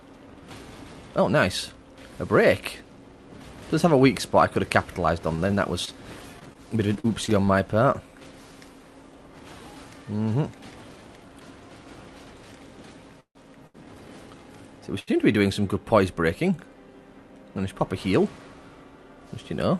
Oh, nice. A break. Does have a weak spot I could have capitalised on then. That was a bit of an oopsie on my part. Mm-hmm. So we seem to be doing some good poise breaking. Managed just pop a heal. Just, you know,